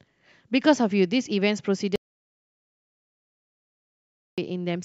because of you these events proceeded in them